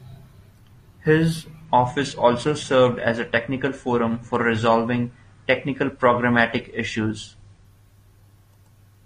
His office also served as a technical forum for resolving technical programmatic issues.